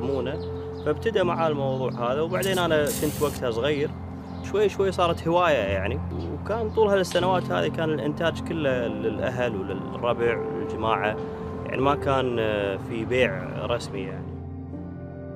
مضمونة فابتدى معاه الموضوع هذا وبعدين انا كنت وقتها صغير شوي شوي صارت هوايه يعني وكان طول هالسنوات هذه كان الانتاج كله للاهل وللربع والجماعه يعني ما كان آه، في بيع رسمي يعني